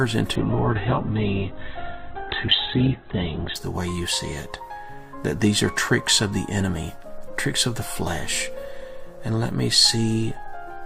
into, Lord, help me to see things the way you see it that these are tricks of the enemy, tricks of the flesh, and let me see